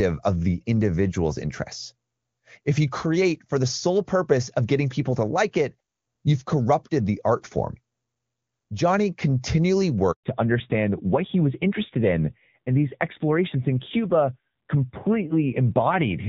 of the individual's interests. If you create for the sole purpose of getting people to like it, you've corrupted the art form. Johnny continually worked to understand what he was interested in, and these explorations in Cuba completely embodied